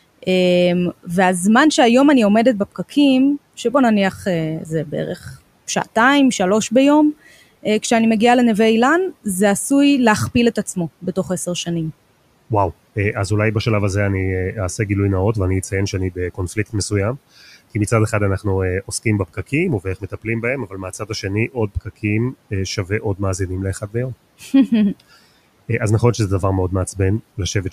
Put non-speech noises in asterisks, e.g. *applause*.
אה, והזמן שהיום אני עומדת בפקקים, שבוא נניח אה, זה בערך שעתיים, שלוש ביום, אה, כשאני מגיעה לנווה אילן, זה עשוי להכפיל את עצמו בתוך עשר שנים. וואו, אה, אז אולי בשלב הזה אני אה, אעשה גילוי נאות ואני אציין שאני בקונפליקט מסוים. כי מצד אחד אנחנו אה, עוסקים בפקקים ובאיך מטפלים בהם, אבל מהצד השני עוד פקקים שווה עוד מאזינים לאחד ביום. *laughs* אז נכון שזה דבר מאוד מעצבן, לשבת